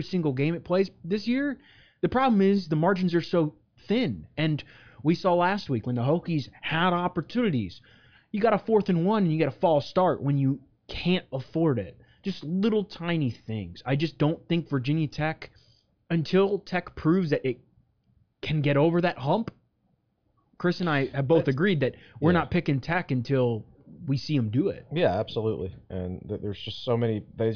single game it plays this year. The problem is the margins are so thin, and we saw last week when the Hokies had opportunities. You got a fourth and one, and you get a false start when you can't afford it just little tiny things. I just don't think Virginia Tech, until Tech proves that it can get over that hump, Chris and I have both That's, agreed that we're yeah. not picking Tech until we see them do it. Yeah, absolutely. And there's just so many. They